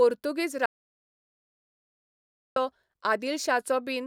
पोर्तुगीज अदिलशाचो बीन.